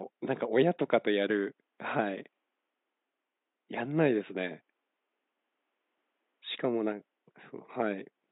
う、なんか親とかとやる、はい、やんないですね。しかもなんか、そう、はい、